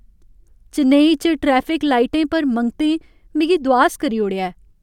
चेन्नई च ट्रैफिक लाइटें पर मंगतें मिगी दुआस करी ओड़ेआ ऐ।